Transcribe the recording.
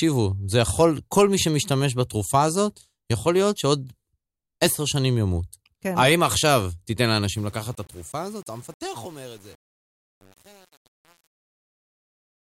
תקשיבו, זה יכול, כל מי שמשתמש בתרופה הזאת, יכול להיות שעוד עשר שנים ימות. כן. האם עכשיו תיתן לאנשים לקחת את התרופה הזאת? המפתח אומר את זה. ולכן הדוגמה, אני לא בטוח שהיא טובה.